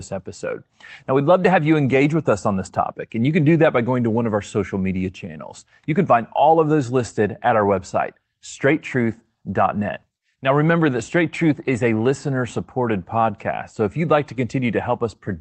this episode. Now, we'd love to have you engage with us on this topic, and you can do that by going to one of our social media channels. You can find all of those listed at our website, straighttruth.net. Now, remember that Straight Truth is a listener supported podcast, so if you'd like to continue to help us produce